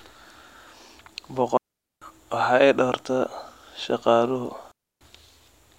Boqoradda waxaa doorta shaqaaluhu.